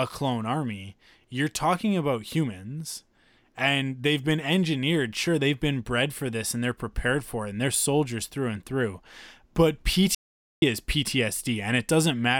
a clone army. You're talking about humans and they've been engineered. Sure, they've been bred for this and they're prepared for it and they're soldiers through and through. But PTSD is PTSD, and it doesn't matter